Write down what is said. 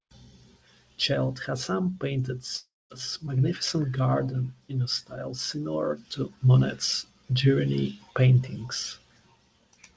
Childe Hassam painted Celia's magnificent garden in a style similar to Monet's Giverny paintings.